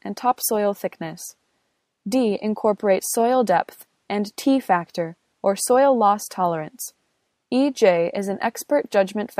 and topsoil thickness. D incorporates soil depth and T factor, or soil loss tolerance. EJ is an expert judgment